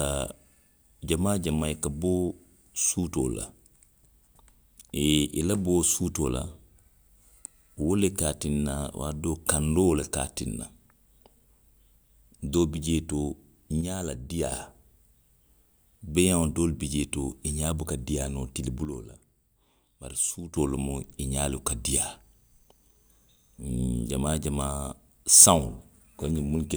ka. jamaa jamaa i ka bo suutoo le la., i la boo suutoo la. wo le ka a tinna waati doo kandoo le ka a tinna. Doo bi jee to, ňaa la diiyaa, beeyaŋolu doolu bi jee to i ňaa buka diiyaa noo tilibuloo la, bari suutoo lemu i ňaalu ka diiyaa uŋ jamaa jamaa saŋo, ko ňiŋ muŋ